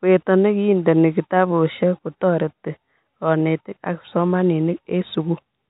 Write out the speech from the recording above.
weto nekinteni kitabusiek kotoreti konetik ak kipsomaninik en sukul